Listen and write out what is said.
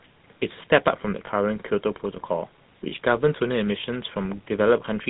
IT is A step up from the current Kyoto protocol which governs only emissions from developed countries